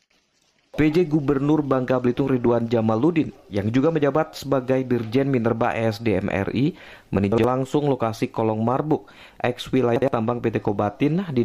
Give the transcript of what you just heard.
PJ Gubernur Bangka Belitung Ridwan Jamaludin yang juga menjabat sebagai Dirjen Minerba ESDM RI meninjau langsung lokasi kolong marbuk eks wilayah tambang PT Kobatin